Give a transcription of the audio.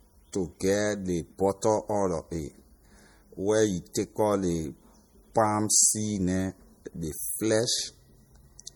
neh ley flesh